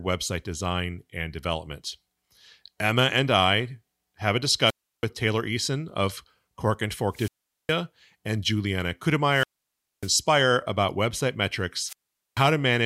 website design and development. Emma and I have a discussion with Taylor Eason of Cork and Fork and Juliana Kudemeyer Conspire about website metrics how to